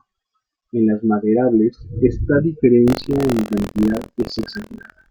En las maderables esta diferencia en cantidad es exagerada.